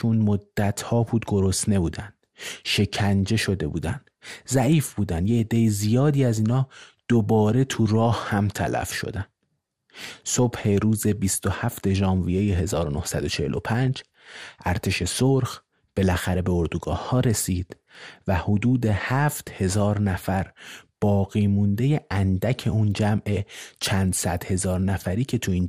مدت ها بود گرسنه نبودن شکنجه شده بودن. ضعیف بودن یه عده زیادی از اینا دوباره تو راه هم تلف شدن صبح روز 27 ژانویه 1945 ارتش سرخ بالاخره به اردوگاه ها رسید و حدود هفت هزار نفر باقی مونده اندک اون جمع چند صد هزار نفری که تو این